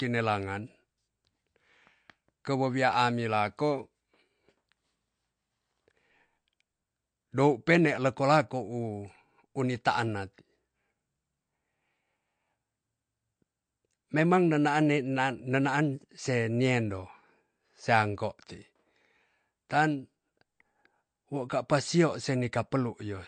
kinelangan kewewian ni lako, doun pen ne kolako u- u nitaanat. memang nenaan- ne nan- nenaan se niendo se angko ti. tan wo ka' pa sio si nekela pelu yo